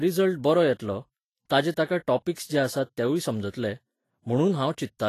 result बरो येतलो, ताचे ताका टॉपिक्स जे आसात तेवूय समजतले, म्हुणून हांव चिंत्तालों